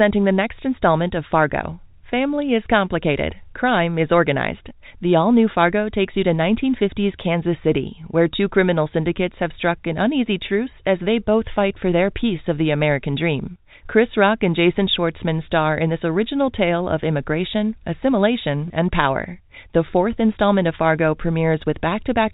presenting the next installment of Fargo, Family is complicated. Crime is organized. The all new Fargo takes you to 1950s Kansas City, where two criminal syndicates have struck an uneasy truce as they both fight for their piece of the American dream. Chris Rock and Jason Schwartzman star in this original tale of immigration, assimilation, and power. The fourth installment of Fargo premieres with back to back